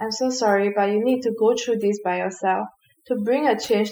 I'm so sorry but you need to go through this by yourself to bring a change to